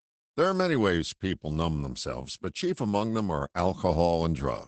There are many ways people numb themselves, but chief among them are alcohol and drugs.